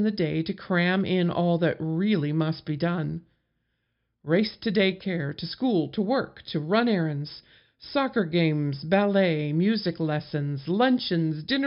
the day to cram in all that really must be done. Race to daycare, to school, to work, to run errands, soccer games, ballet, music lessons, luncheons, dinner